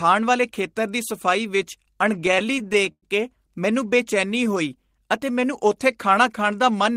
ਖਾਣ ਵਾਲੇ ਖੇਤਰ ਦੀ ਸਫ਼ਾਈ ਵਿੱਚ ਅਣਗਹਿਲੀ ਦੇਖ ਕੇ ਮੈਨੂੰ ਬੇਚੈਨੀ ਹੋਈ ਅਤੇ ਮੈਨੂੰ ਉੱਥੇ ਖਾਣਾ ਖਾਣ ਦਾ ਮਨ